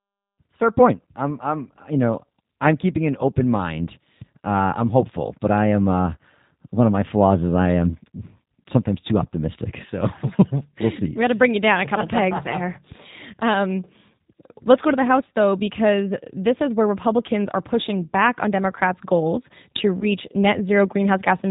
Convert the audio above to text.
It's fair point. I'm, I'm, you know, I'm keeping an open mind. Uh, I'm hopeful, but I am. Uh, one of my flaws is I am sometimes too optimistic. So we'll see. we got to bring you down a couple pegs there. Um, Let's go to the House, though, because this is where Republicans are pushing back on Democrats' goals to reach net zero greenhouse gas